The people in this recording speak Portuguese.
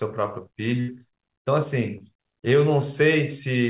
seu próprio filho. Então, assim, eu não sei se